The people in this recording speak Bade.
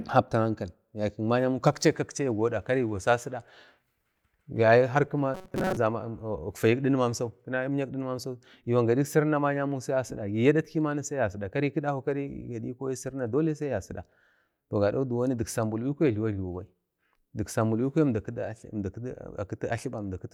hapta ankal yaikuk ma'yamau kakche-kakcheya goda karai gosasida yaye har kimatina zaman kitfayik didmamsau əwan gadi sirin sai ma'yamau asida gi adatki ma sai ya sidi kinaka kari gadi ko sirin na dolai sai ya sida toh gado duwon dik sambul bikwaya əmdi akiti atliba əmdi akiti